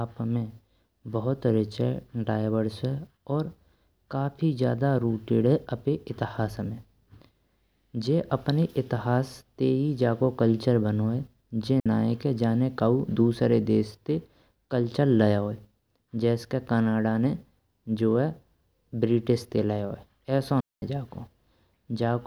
आप में बहुत रिचे दिवर्सुवा और काफ़ी ज़्यादा रूटेड है। अपाये इतिहास में जे अपने इतिहास तेयि जाको कल्चर बणो है जी नईये के जामे कऊ दूसरे देश ते कल्चर लायोय। जैस्स के कनाडा ने जो है ब्रिटिश ते लायो है ऐस्सो नईये जाको जाको